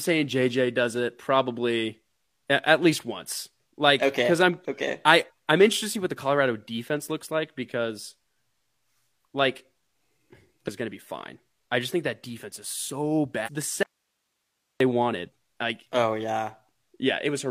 saying JJ does it probably at least once. Like, okay, because I'm okay. I I'm interested to see what the Colorado defense looks like because, like, is going to be fine. I just think that defense is so bad. the second they wanted. Like, oh yeah, yeah, it was